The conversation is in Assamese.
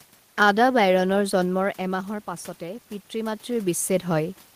আডা বাইৰনৰ জন্মৰ এমাহৰ পাছতে পিতৃ মাতৃৰ বিচ্ছেদ হয়